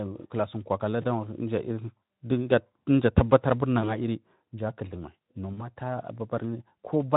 dassu kwaku aladawa ndumji tabatar aburi nagu aiyiri mjar akuthumal ta ababari koabari